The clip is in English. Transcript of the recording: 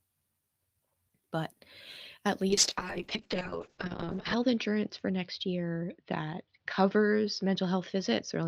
at least I picked out um, health insurance for next year that covers mental health visits. They're only